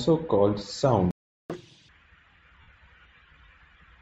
called sound.